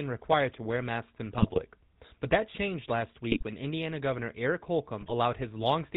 required to wear masks in public. But that changed last week when Indiana Governor Eric Holcomb allowed his longstanding